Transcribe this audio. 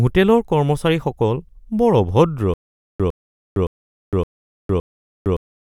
হোটেলৰ কৰ্মচাৰীসকল বৰ অভদ্ৰ।